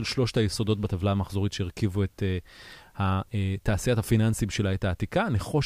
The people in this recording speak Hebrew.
שלושת היסודות בטבלה המחזורית שהרכיבו את תעשיית הפיננסים שלה הייתה עתיקה, נחושת,